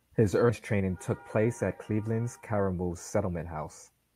His early training took place at Cleveland's Karamu Settlement House.